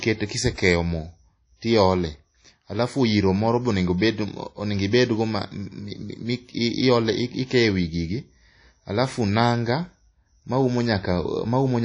kete kisekeyo moo tiole, alafu iro moro be onego obedgo ma iole, ikeye wii gigi alafu nanga maumo nyaka, maumo